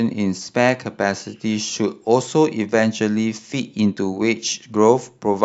in spare capacity should also eventually feed into which growth